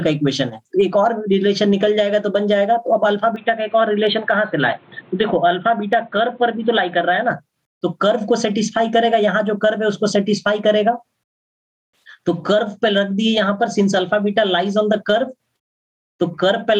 का इक्वेशन है तो एक और रिलेशन निकल जाएगा तो बन जाएगा तो अब अल्फा बीटा का एक और रिलेशन कहाँ से लाए तो देखो अल्फा बीटा कर्व पर भी तो लाई कर रहा है ना तो कर्व को सेटिस्फाई करेगा यहाँ जो कर्व है उसको सेटिस्फाई करेगा तो कर्व पे रख दिए यहाँ पर since alpha beta lies on the curve तो कर्व पे